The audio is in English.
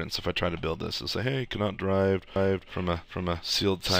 If I try to build this, it'll say, hey, cannot derive from a sealed type